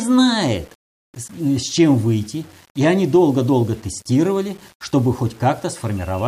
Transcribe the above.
знает, Э, с, чем выйти, и они долго-долго тестировали, чтобы хоть как-то сформировать